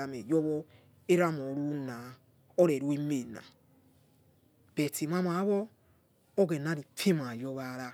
yowo erama erama oruna oreruemena beki mamawo oghenarifimayowara